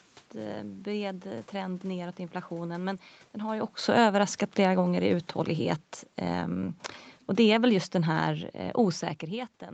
haft eh, bred trend neråt inflationen men den har ju också överraskat flera gånger i uthållighet. Eh, och det är väl just den här eh, osäkerheten